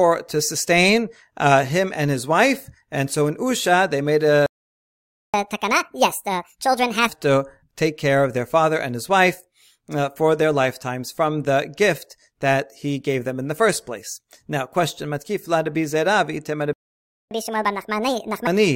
to sustain uh, him and his wife? And so in Usha, they made a takana. Yes, the children have to take care of their father and his wife uh, for their lifetimes from the gift that he gave them in the first place. Now, question: Matkif ladabi zerav item Rabbi Shmuel bar Nachmani